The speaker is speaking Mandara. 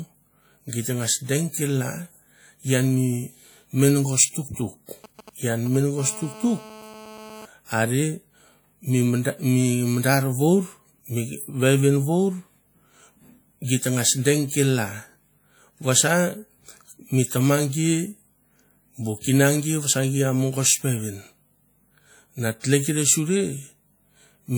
git tangas deng kel- la i menagos tuktuk, ian mi menagos tuktuk are mi mandar vor mi vevin vor git tangas deng kel- la vasa mi tamagi bu king gi vasa gi mogos peven, na tlekrei suri mi